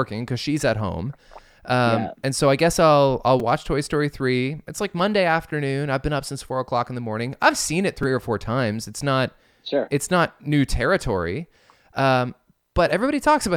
working because she's at home. Um, yeah. And so I guess I'll I'll watch Toy Story 3. It's like Monday afternoon. I've been up since 4 o'clock in the morning. I've seen it three or four times. It's not. Sure. It's not new territory. Um, but everybody talks about